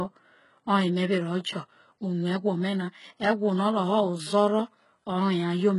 yo me be ro je unu egwo me na, egwo no o roho ozoro oye a ye